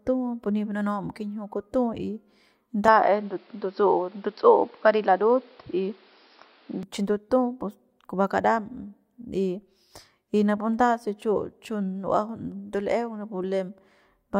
pus nip nunum kinjiu kutu y nda e ndutsu ndutsu'u pu karit larut y chi ndutu pus kuba karam y y napu nda se chiu chu nu'uajaun ndul'eung